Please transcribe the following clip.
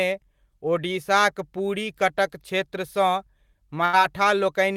ओडिशाक पुरी कटक क्षेत्रसँ मराठालोकनिकेँ